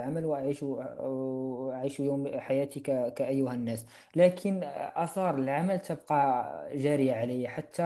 بالعمل وأعيش آه، أعيش يوم حياتي ك- كأيها الناس لكن آثار العمل تبقى جارية علي حتى